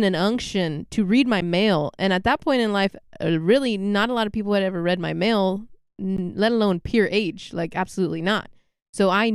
an unction to read my mail, and at that point in life, uh, really not a lot of people had ever read my mail, let alone peer age. Like, absolutely not. So I